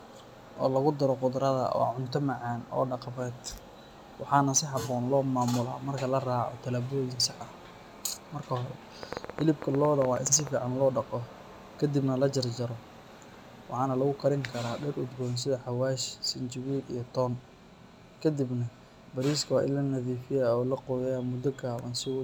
oo lagu daro khudradda waa cunto macaan oo dhaqameed, waxaana si habboon loo maamulaa marka la raaco talaabooyin sax ah. Marka hore, hilibka lo'da waa in si fiican loo dhaqo kadibna la jarjaro, waxaana lagu karin karaa dhir udgoon sida xawaash, sinjibiil, iyo toon. Kadibna, bariiska waa in la nadiifiyaa oo la qooyaa muddo gaaban si uu